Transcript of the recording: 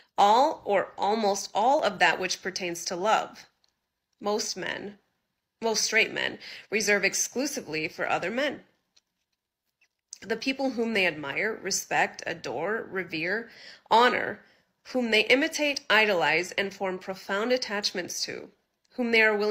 All or almost all of that which pertains to love, most men well, straight men, reserve exclusively for other men. The people whom they admire, respect, adore, revere, honor, whom they imitate, idolize, and form profound attachments to, whom they are willing